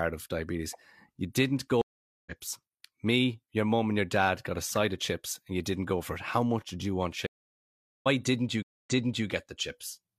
part of diabetes. You didn't go chips. Me, your mum, and your dad got a side of chips and you didn't go for it. How much did you want chips? why didn't you get the chips?